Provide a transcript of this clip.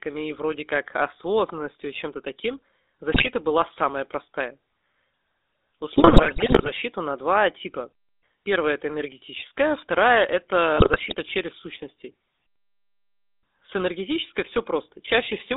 и вроде как осознанностью и чем-то таким, защита была самая простая. Условно разделим защиту на два типа. Первая – это энергетическая, вторая – это защита через сущностей. С энергетической все просто. Чаще всего